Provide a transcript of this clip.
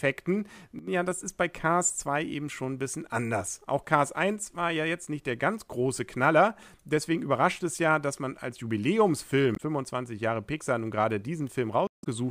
Ja, das ist bei Cars 2 eben schon ein bisschen anders. Auch Cars 1 war ja jetzt nicht der ganz große Knaller. Deswegen überrascht es ja, dass man als Jubiläumsfilm 25 Jahre Pixar nun gerade diesen Film rausgesucht